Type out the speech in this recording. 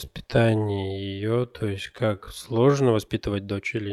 воспитании ее, то есть как сложно воспитывать дочь или,